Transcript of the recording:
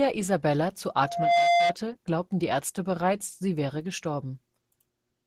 Isabella zu atmen aufhörte, glaubten die Ärzte bereits, sie wäre gestorben.